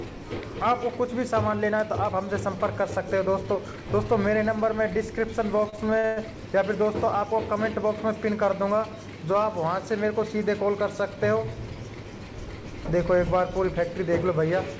आपको कुछ भी सामान लेना है तो आप हमसे संपर्क कर सकते हो दोस्तों दोस्तों मेरे नंबर में डिस्क्रिप्शन बॉक्स में या फिर दोस्तों आपको कमेंट बॉक्स में पिन कर दूंगा जो आप वहाँ से मेरे को सीधे कॉल कर सकते हो देखो एक बार पूरी फैक्ट्री देख लो भैया